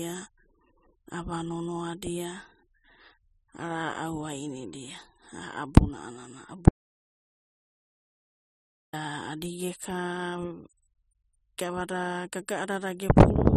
ava nonoadia ara'au ainida a'a abuna, abu da adi geka gavada gaga'adada gepuru,